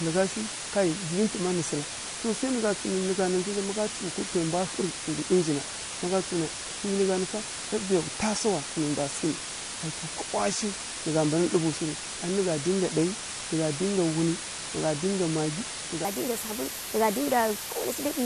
kǝla gha shiw kai vǝzhi ntu ma nǝ sǝla to sai nǝ gha nǝ na ndza zǝ zha ma gha tsǝw nanǝ pwai mbwa ghǝrǝi mbǝ inji na ma gha tsǝw na ˈyi nai gha nǝ fa rabiya tasawa nai ndwa sǝghǝ nǝ kaɓowa shi nǝ gha mban lǝrǝvǝ swu rǝw anǝ nǝ gha dǝyi ngga dai nǝ gha dyi ngga ghunǝ nǝ gha dyi ngga magyi nǝ gha dyi ngga sabulu kowa nai swu dai ˈyi